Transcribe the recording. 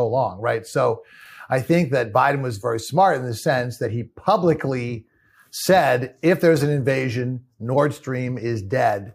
long, right? So I think that Biden was very smart in the sense that he publicly said if there's an invasion, Nord Stream is dead.